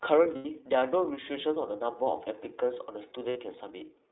currently there are no restrictions on the number of applications on A student can submit